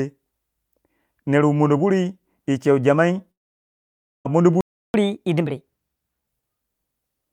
ner wu mondo buri yi che jamai mono buri yi dimre,